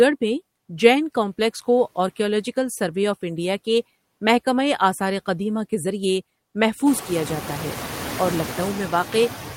میں جین کمپلیکس کو archaeological survey of India کے محکمہ آثار قدیمہ کے ذریعہ محفوظ کیا جاتا ہے اور لکھنؤ میں واقع